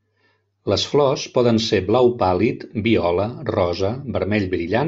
Les flors poden ser blau pàl·lid, viola, rosa, vermell brillant